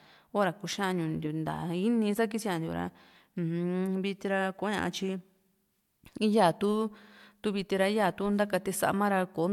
hora kuxiañuntu taa ini saa kisiantu ra unm vichi ra kuña'a chi iyatu, tuviti ra iyatu takatie saama ra ko'o